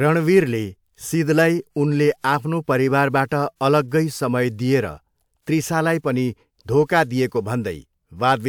रणवीरले सिदलाई उनले आफ्नो परिवारबाट अलग्गै समय दिएर त्रिसालाई पनि धोका दिएको भन्दै